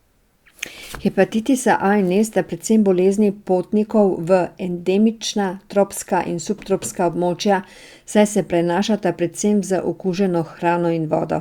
Hepatitisa A in E sta predvsem bolezni potnikov v endemična tropska in subtropska območja, saj se prenašata predvsem z okuženo hrano in vodo.